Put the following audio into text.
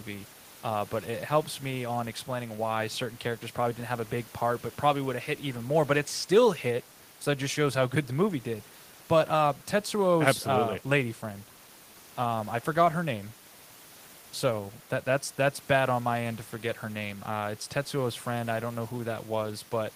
movie. Uh, but it helps me on explaining why certain characters probably didn't have a big part, but probably would have hit even more. But it still hit, so it just shows how good the movie did. But uh, Tetsuo's uh, lady friend, um, I forgot her name, so that that's that's bad on my end to forget her name. Uh, it's Tetsuo's friend. I don't know who that was, but